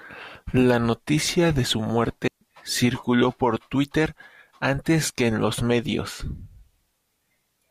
La noticia de su muerte circuló por Twitter antes que en los medios.